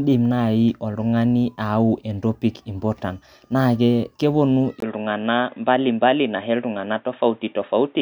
indim naaji oltung'ani ayau entopik important naa kepuonu iltung'anak mbalimbali ahe iltung'anak tofauti tofautu